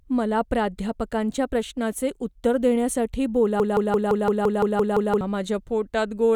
मला प्राध्यापकांच्या प्रश्नाचे उत्तर देण्यासाठी बोलावले माझ्या पोटात गोळा